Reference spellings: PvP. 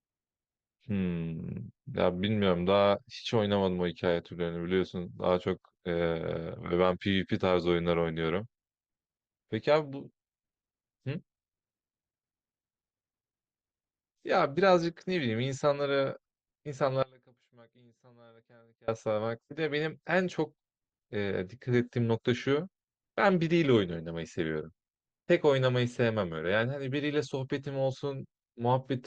Hmm. Ya bilmiyorum daha hiç oynamadım o hikaye türlerini biliyorsun. Daha çok eee, ben PvP tarzı oyunlar oynuyorum. Peki abi bu Hı? ya birazcık ne bileyim insanları insanlarla kıyaslamak. Bir de benim en çok eee, dikkat ettiğim nokta şu. Ben biriyle oyun oynamayı seviyorum. Tek oynamayı sevmem öyle. Yani hani biriyle sohbetim olsun, muhabbetim